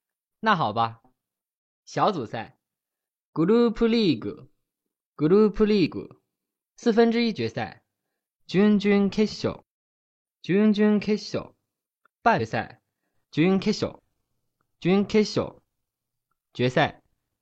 那好吧，小组赛，group league，group league，四分之一决赛，jun jun kisho，jun jun kisho。半赛，準決勝，準決勝，決賽，